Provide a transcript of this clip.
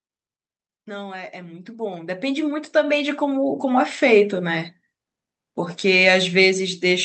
Não, é, é muito bom. Depende muito também de como, como é feito, né? Porque às vezes